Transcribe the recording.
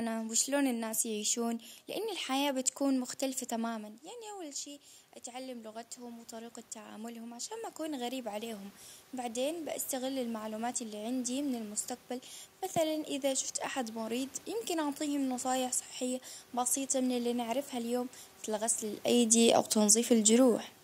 أنام وشلون الناس يعيشون؟ لإن الحياة بتكون مختلفة تماما، يعني أول شي أتعلم لغتهم وطريقة تعاملهم عشان ما أكون غريب عليهم، بعدين بأستغل المعلومات اللي عندي من المستقبل، مثلا إذا شفت أحد مريض ممكن أعطية نصايح يستفيد منها مثلا لغسل الأيدي أو تنظيف الجروح.